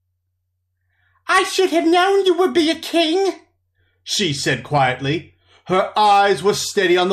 I should have known you would be a king, she said quietly. Her eyes were steady on the